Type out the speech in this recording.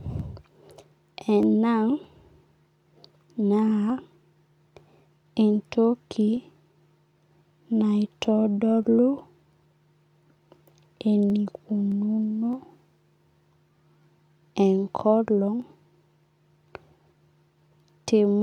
ena naa entoki naitodolu enikununo enkolong